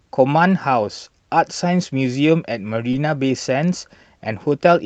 Command House ArtScience Museum at Marina Bay Sands and Hotel